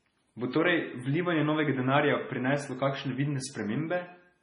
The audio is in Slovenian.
Bo torej vlivanje novega denarja prineslo kakšne vidne spremembe?